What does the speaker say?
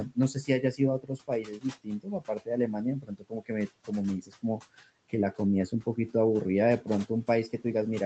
no sé si hayas ido a otros países distintos, aparte de Alemania, de pronto como que me, como me dices como que la comida es un poquito aburrida, de pronto un país que tú digas, mira,